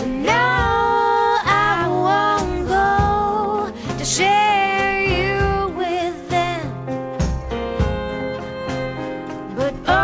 But I won't go to share.